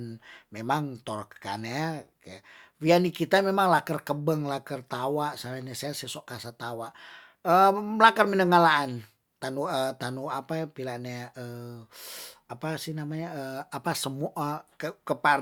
memang to kanea ke wiyani kita memang laker kebeng, laker tawa', sa ne sea se so kase tawa', laker menengalaan, tanu tanu apa, pilanea apa si namanya apa semu keparne